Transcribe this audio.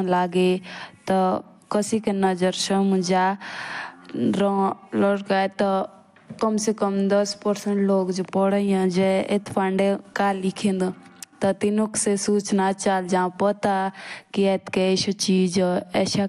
लगे।